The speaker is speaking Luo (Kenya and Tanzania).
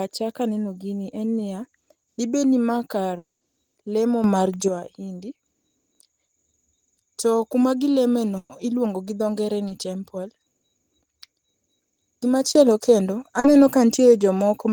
pacha kaneno gini en niya, dibedni ma kar lemo mar Joahindi to kumagilemeno iluongo gi dho ngere ni temple. Gimachielo kendo aneno kantie jomoko machal